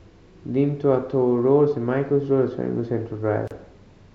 Lim Tua Tow Road Saint Michael's Road and Serangoon Central Drive